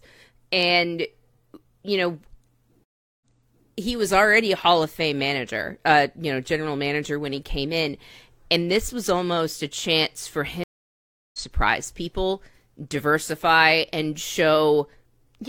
And you know, he was already a Hall of Fame manager, uh, you know, general manager when he came in. And this was almost a chance for him surprise people, diversify, and show,